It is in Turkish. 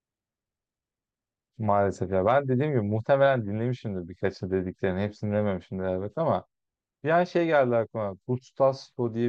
Maalesef ya. Ben dediğim gibi muhtemelen dinlemişimdir birkaçını dediklerini. Hepsini dinlememişimdir elbet ama. Yani şey geldi aklıma. Gustav diye